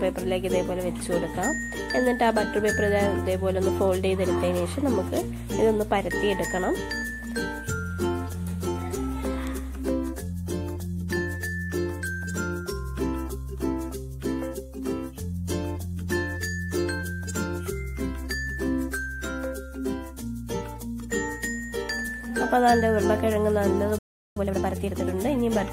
പേപ്പറിലേക്ക് ഇതേപോലെ വെച്ച് കൊടുക്കാം എന്നിട്ട് ആ ബട്ടർ പേപ്പർ ഇതേപോലെ ഒന്ന് ഫോൾഡ് ചെയ്തെടുത്തതിന് ശേഷം നമുക്ക് ഇതൊന്ന് പരത്തിയെടുക്കണം അപ്പോൾ അതിൻ്റെ ഉരുളക്കിഴങ്ങ് നല്ലതുപോലെ ഇവിടെ പരത്തിയെടുത്തിട്ടുണ്ട് ഇനി ബട്ടർ